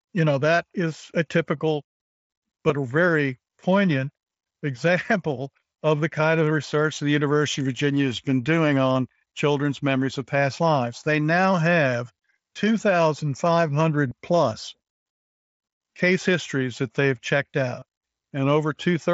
you know, that is a typical, but a very poignant example of the kind of research the University of Virginia has been doing on children's memories of past lives. They now have 2,500 plus case histories that they've checked out. And over two